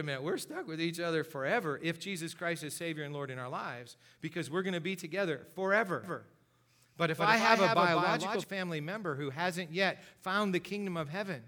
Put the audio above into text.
a minute, we're stuck with each other forever if Jesus Christ is Savior and Lord in our lives because we're going to be together forever. But if I have a biological family member who hasn't yet found the kingdom of heaven